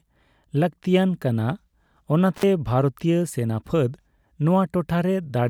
ᱞᱟᱠᱹᱛᱤᱟᱱ ᱠᱟᱱᱟ, ᱚᱱᱟᱛᱮ ᱵᱷᱟᱨᱚᱛᱤᱭᱚ ᱥᱮᱱᱟᱯᱷᱟᱹᱫᱽ ᱱᱚᱣᱟ ᱴᱚᱴᱷᱟᱨᱮ ᱫᱟᱲᱮ